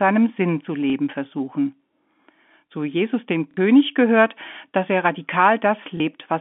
seinem Sinn zu leben versuchen zu Jesus dem König gehört, dass er radikal das lebt, was